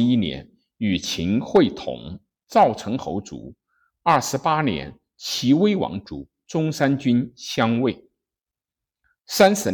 一年，与秦会同赵成侯族。二十八年，齐威王族中山君相魏。三十